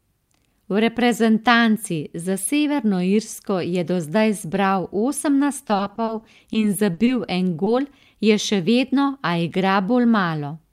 V reprezentanci, za Severno Irsko je do zdaj zbral osem nastopov in zabil en gol, je še vedno, a igra bolj malo.